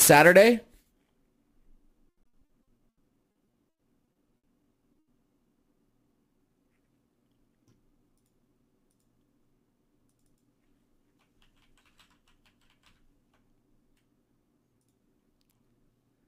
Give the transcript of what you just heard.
Saturday